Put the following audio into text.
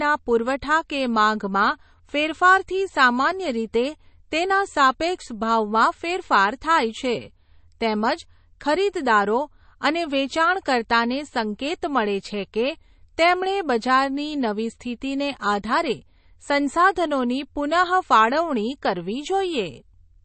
પુરવઠા કે માગમાં ફેરફારથી સામાન્ય રીતે તેના સાપેક્ષ ભાવમાં ફેરફાર થાય છે, તેમજ ખરીદદારો અને વેચાણકર્તાને સંકેત મળે છે કે તેમણે બજારની નવી સ્થિતિને આધારે સંસાધનોની પુનઃફાળવણી કરવી જોઈએ.